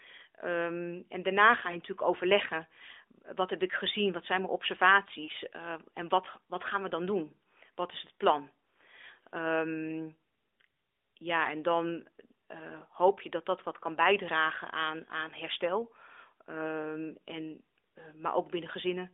Ehm, en daarna ga je natuurlijk overleggen. Wat heb ik gezien? Wat zijn mijn observaties? Ehm, en wat, wat gaan we dan doen? Wat is het plan? Um, ja, en dan eh, hoop je dat dat wat kan bijdragen aan, aan herstel. en, eh, maar ook binnen gezinnen.